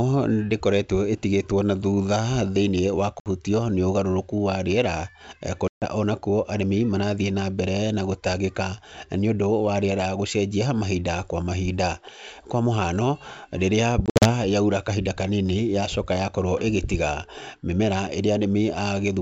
ndĩkoretwo ĩtigĩtwo na thutha thĩiniĩ wa kũhutio nĩ ũgarũrũku wa rĩera, kũrĩa ona kuo arĩmi marathiĩ na mbere na gũtangĩka, na nĩ ũndũ wa rĩera gũcenjia mahinda kwa mahinda. Kwa mũhano, rĩrĩa mbura yaura kahinda kanini, yacoka yakorwo ĩgĩtiga, mĩmera ĩrĩa arĩmi a Kisumu